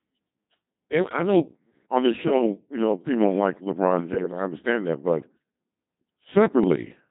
I know on this show, you know, people don't like LeBron James. I understand that, but separately,